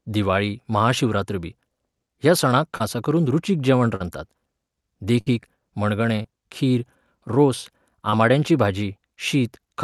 दिवाळी, महाशिवरात्र बी. ह्या सणांक खासा करून रुचीक जेवण रांदतात. देखीक, मणगणें, खीर, रोस, आमाड्यांची भाजी, शीत,